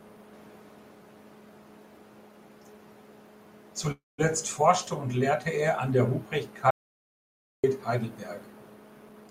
Zuletzt forschte und lehrte er an der Ruprecht-Karls-Universität Heidelberg.